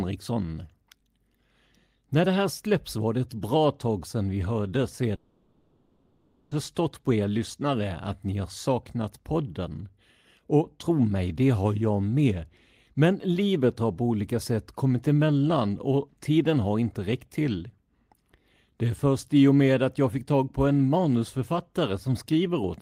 Henriksson. När det här släpps var det ett bra tag sedan vi hörde senast förstått på er lyssnare att ni har saknat podden. Och tro mig, det har jag med. Men livet har på olika sätt kommit emellan och tiden har inte räckt till. Det är först i och med att jag fick tag på en manusförfattare som skriver åt